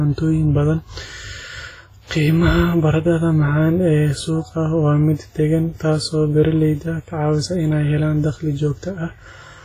cuntooyin badan. Qiimaha baradhada macaan ee suuqa waa mid deggan, taasoo beeraleyda ka caawisa inay helaan dakhli joogto ah.